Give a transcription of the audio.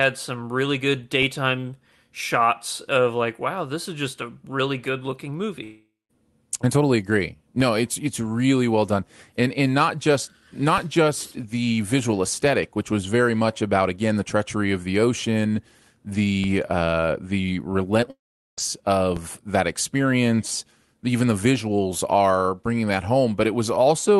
had some really good daytime shots of like, wow, this is just a really good looking movie. I totally agree. No, it's it's really well done, and and not just not just the visual aesthetic, which was very much about again the treachery of the ocean, the uh, the relentlessness of that experience. Even the visuals are bringing that home, but it was also